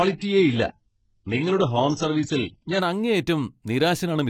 ക്വാളിറ്റിയേയില്ല. നിങ്ങളുടെ ഹോം സർവീസിൽ ഞാൻ അങ്ങേയറ്റം നിരാശനാണ്